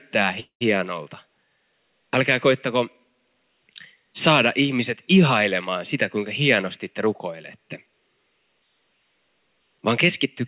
hienolta. Älkää koittako saada ihmiset ihailemaan sitä, kuinka hienosti te rukoilette vaan keskittykää